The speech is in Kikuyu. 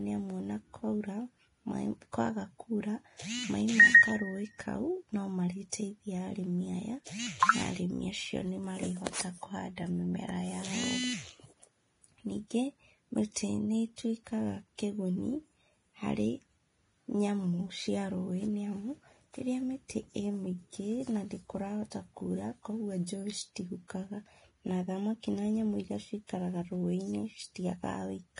nĩamu ona kwaura, kwaga kura maĩ ma karũĩ kau nomarĩteithia arĩmi aya na arĩmi acio nĩmarĩhota kũhanda mĩmera yao. Ningĩ mĩtĩ nĩĩtuĩkaga kĩguni harĩ nyamũ cia rũĩ nĩamu, rĩrĩa mĩtĩ ĩ mĩingĩ na nĩkũrahota kura koguo njũĩ citihukaga, ona thamaki na nyamũ iria cikaraga rũĩ-inĩ citiagaga wĩikaro